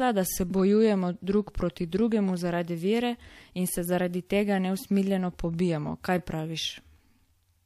da se bojujemo drug proti drugemu zaradi vere in se zaradi tega neusmiljeno pobijamo, kaj praviš?